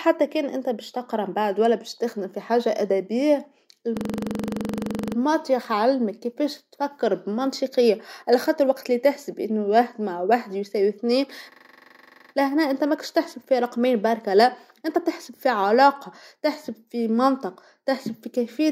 حتى كان أنت باش تقرا ممبعد ولا باش تخدم في حاجه أدبيه، الرياضيات يخي يعلمك كيفاش تفكر بمنطقيه، علاخاطر وقت اللي تحسب أنو واحد مع واحد يساوي ثنين، لهنا أنت ماكش تحسب في رقمين بركا لا، أنت بتحسب في علاقه، تحسب في منطق، تحسب في كيفية